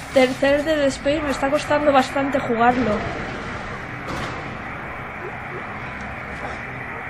tercer de Space me está costando bastante jugarlo.